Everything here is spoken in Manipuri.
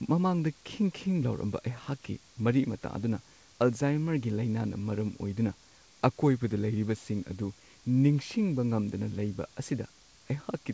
ꯃꯃꯥꯡꯗ ꯈꯤꯡ-ꯈꯤꯡ ꯂꯥꯎꯔꯝꯕ ꯑꯩꯍꯥꯛꯀꯤ ꯃꯔꯤ-ꯃꯇꯥ ꯑꯗꯨꯅ ꯑꯜꯖꯥꯏꯃꯔꯒꯤ ꯂꯥꯏꯅꯥꯅ ꯃꯔꯝ ꯑꯣꯏꯗꯨꯅ ꯑꯀꯣꯏꯕꯗ ꯂꯩꯔꯤꯕꯁꯤꯡ ꯑꯗꯨ ꯅꯤꯡꯁꯤꯡꯕ ꯉꯝꯗꯅ ꯂꯩꯕ ꯑꯁꯤꯗ ꯑꯩꯍꯥꯛꯀꯤ